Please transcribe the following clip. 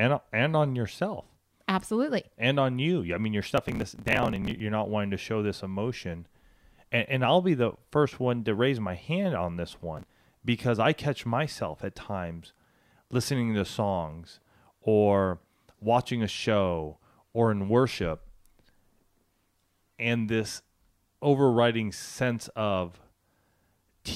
and and on yourself. Absolutely. And on you. I mean, you're stuffing this down and you're not wanting to show this emotion. And, and I'll be the first one to raise my hand on this one because I catch myself at times listening to songs or watching a show or in worship and this overriding sense of